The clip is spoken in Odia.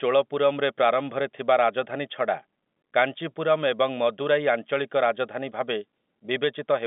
ଚୋଳପୁରମରେ ପ୍ରାରମ୍ଭରେ ଥିବା ରାଜଧାନୀ ଛଡ଼ା, କାଞ୍ଚିପୁରମ୍ ଏବଂ ମଦୁରାଇ ଆଂଚଳିକ ରାଜଧାନୀ ଭାବେ ବିବେଚିତ